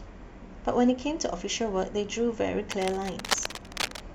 but when it came to official work they drew very clear lines